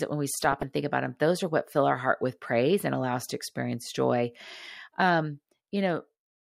that when we stop and think about them, those are what fill our heart with praise and allow us to experience joy. Um, you know,